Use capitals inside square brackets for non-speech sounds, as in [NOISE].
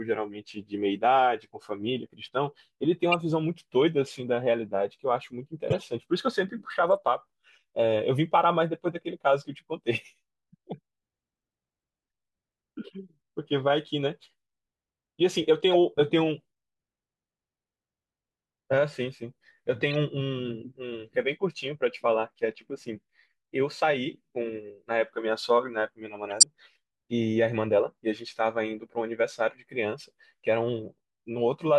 geralmente de meia idade, com família, cristão, ele tem uma visão muito doida assim da realidade que eu acho muito interessante. Por isso que eu sempre puxava papo. É, eu vim parar mais depois daquele caso que eu te contei, [LAUGHS] porque vai que, né? E assim, eu tenho, eu tenho Ah, sim, sim. Eu tenho um, um, um que é bem curtinho pra te falar, que é tipo assim, eu saí com, na época, minha sogra, na época, minha namorada, e a irmã dela, e a gente tava indo para um aniversário de criança, que era um, no outro lado